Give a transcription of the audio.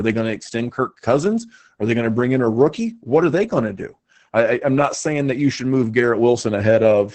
they going to extend Kirk Cousins? Are they going to bring in a rookie? What are they going to do? I, am not saying that you should move Garrett Wilson ahead of